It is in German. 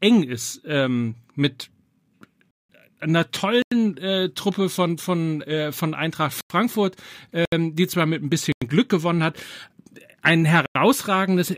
eng ist ähm, mit einer tollen äh, Truppe von von äh, von Eintracht Frankfurt, ähm, die zwar mit ein bisschen Glück gewonnen hat, ein herausragendes